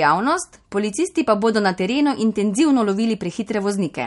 javnost, policisti pa bodo na terenu intenzivno lovili prehitre voznike.